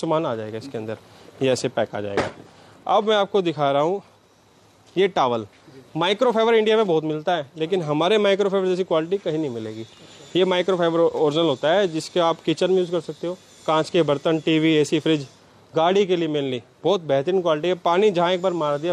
सामान आ जाएगा इसके अंदर ये ऐसे पैक आ जाएगा अब मैं आपको दिखा रहा हूँ ये टावल माइक्रोफाइबर इंडिया में बहुत मिलता है लेकिन हमारे माइक्रोफाइबर जैसी क्वालिटी कहीं नहीं मिलेगी ये माइक्रोफाइबर ओरिजिनल होता है जिसके आप किचन में यूज़ कर सकते हो कांच के बर्तन टीवी एसी फ्रिज गाड़ी के लिए मेनली बहुत बेहतरीन क्वालिटी है पानी जहाँ एक बार मार दिया